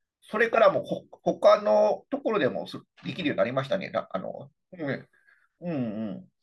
それからもうほ、他のところでもすできるようになりましたね。なあの、うん、うん、うん。